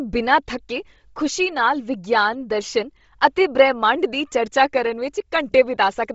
ਬਿਨਾਂ ਥੱਕੇ ਖੁਸ਼ੀ ਨਾਲ ਵਿਗਿਆਨ, ਦਰਸ਼ਨ ਅਤੇ ਬ੍ਰਹਿਮੰਡ ਦੀ ਚਰਚਾ ਕਰਨ ਵਿੱਚ ਘੰਟੇ ਬਿਤਾ ਸਕਦਾ